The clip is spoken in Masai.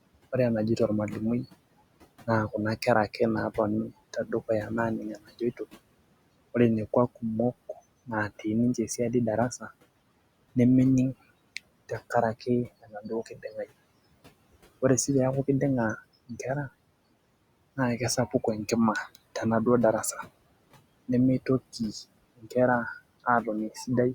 ore enajito olamalimui na kuna kera ake naatoni tedukuya naaning'u enajito, ore nekua kumok natii ninche siadi darsa nemening' tenkaraki enaduoo kiding'ai. ore sii peeku kiding'a nkera neeku kisapuk enkima tenaduoo darasa nemetoki nkera, aatoni esidai